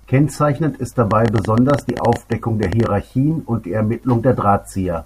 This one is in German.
Kennzeichnend ist dabei besonders die Aufdeckung der Hierarchien und die Ermittlung der Drahtzieher.